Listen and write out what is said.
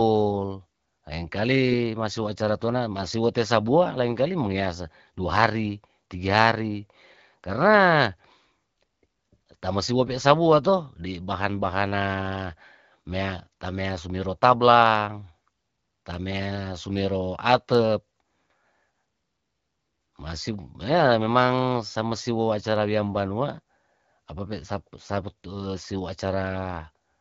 kumumpul laengkali masiwo acara toana masiwo te sabua lengkali mangeas dua hari tiga hari karna tamosiwope sabua to di bahan bahan na mea tema sumiro tablang tamea sumero atep masi pokonya memang samasiwo acawawiam banua apape sab sab siwo acara